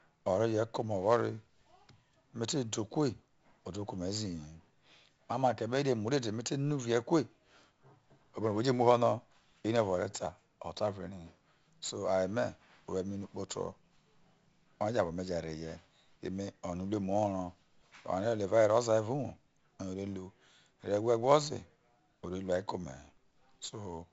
obe jeke ome oghore me tedukueli oduka ome zuhe inakebe re emu dede mete nuvie kuei ore bono whe jemuho no ere ovo ore ta otu ure no so aye me o wo uma orie uruemo orrooiware noo helee evaw erere oza evao uwou oye ore ru ono ore wha ewho eeorerual ke ome he soi